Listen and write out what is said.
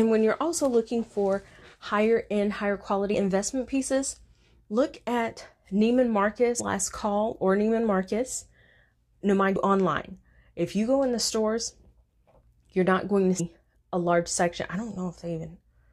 And when you're also looking for higher end, higher quality investment pieces, look at Neiman Marcus Last Call or Neiman Marcus. No, mind online. If you go in the stores, you're not going to see a large section. I don't know if they even,